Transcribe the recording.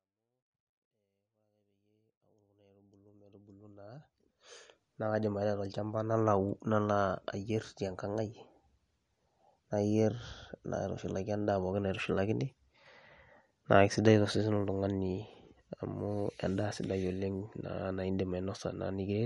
amu ore peincho kuna aitubulu metubulu naa nakaidim aitau tolchamba nalo ayier tenkang aai nayier aitushulaki endaa pookin naitushulakini naisidai tosesen loltungani amu endaa sidai oleng nindim ainasa nikiret